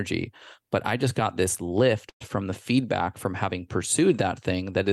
energy, but I just got this lift from the feedback from having pursued that thing that